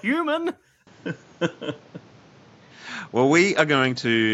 human. Well, we are going to